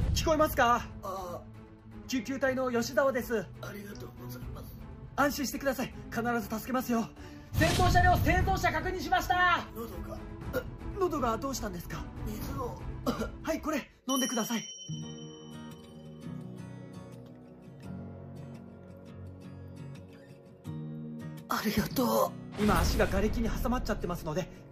聞こえますかああ救急隊の吉沢ですありがとうございます安心してください必ず助けますよ先頭車両先頭車確認しました喉が喉がどうしたんですか水を はいこれ飲んでくださいありがとう今足が瓦礫に挟まっちゃってますので